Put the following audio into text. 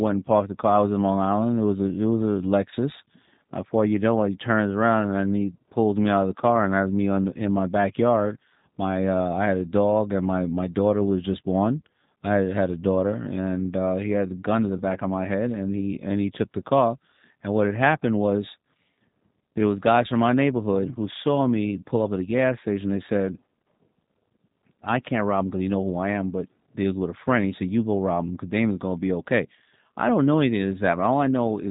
went and parked the car, I was in Long Island. It was a it was a Lexus, before you know it, he turns around and he pulls me out of the car and has me on the, in my backyard. My uh, I had a dog and my my daughter was just born. I had a daughter and uh, he had a gun to the back of my head and he and he took the car. And what had happened was there was guys from my neighborhood who saw me pull up at a gas station. They said, "I can't rob him because you know who I am," but deals was with a friend. He said, "You go rob him because Daymond's gonna be okay." I don't know anything that's happened. All I know is